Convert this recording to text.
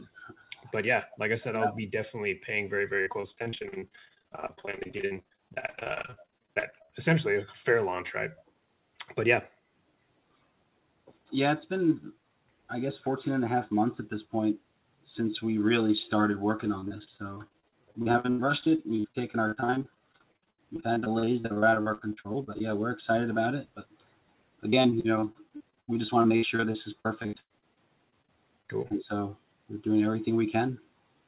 but yeah, like I said, I'll be definitely paying very, very close attention and uh, plan to get in that uh, that essentially a fair launch, right? but yeah. Yeah, it's been, I guess, 14 and a half months at this point since we really started working on this. So we haven't rushed it. We've taken our time. We've had delays that were out of our control, but yeah, we're excited about it. But again, you know, we just want to make sure this is perfect. Cool. And so we're doing everything we can.